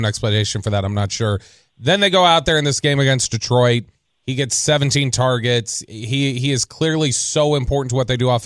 an explanation for that. I'm not sure." Then they go out there in this game against Detroit. He gets 17 targets. He he is clearly so important to what they do